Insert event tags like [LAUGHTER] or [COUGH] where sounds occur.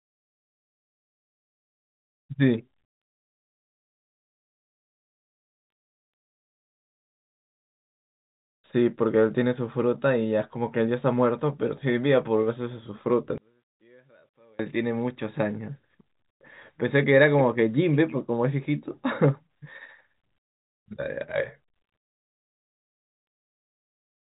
Sí. Sí, porque él tiene su fruta y ya es como que él ya está muerto, pero sí vivía por gracias a su fruta. Entonces tienes razón, él tiene muchos años. Pensé que era como que Jimbe, por como es viejito. [LAUGHS] A ver,